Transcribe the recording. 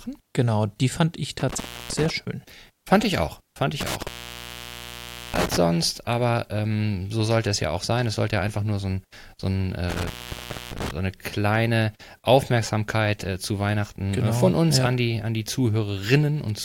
Genau, die fand ich schön. Fand ich auch, fand ich sonst, aber ähm, so sollte es ja auch sein. Es sollte ja einfach nur so, ein, so, ein, äh, so eine kleine Aufmerksamkeit äh, zu Weihnachten äh, genau, äh, von uns ja. an, die, an die Zuhörerinnen und